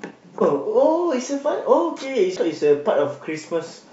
oh oh is a fun okay is thought is a part of Christmas